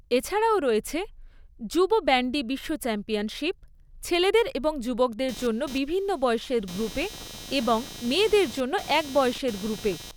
এছাড়াও রয়েছে যুব ব্যান্ডি বিশ্ব চ্যাম্পিয়নশিপ ছেলেদের এবং যুবকদের জন্য বিভিন্ন বয়সের গ্রুপে এবং মেয়েদের জন্য এক বয়সের গ্রুপে।